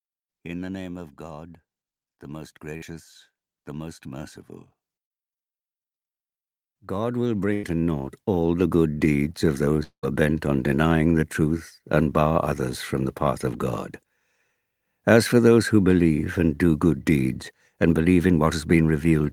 In the name of God, the most gracious, the most merciful. God will bring to naught all the good deeds of those are bent on denying the truth and bar others from the path of God. As for those who believe and do good deeds and believe in what has been revealed